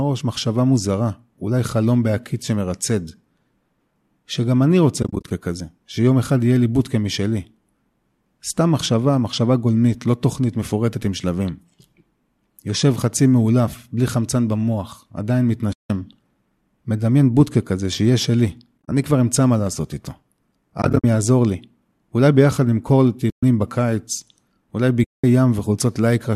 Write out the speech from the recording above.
בראש מחשבה מוזרה, אולי חלום בהקיץ שמרצד. שגם אני רוצה בודקה כזה, שיום אחד יהיה לי בודקה משלי. סתם מחשבה, מחשבה גולמית, לא תוכנית מפורטת עם שלבים. יושב חצי מאולף, בלי חמצן במוח, עדיין מתנשם. מדמיין בודקה כזה שיהיה שלי, אני כבר אמצא מה לעשות איתו. אדם יעזור לי. אולי ביחד נמכור לטילונים בקיץ, אולי בגדי ים וחולצות לייקרה